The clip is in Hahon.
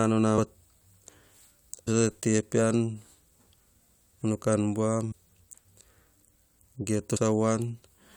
nanao nama pa tete pean ge o kan buam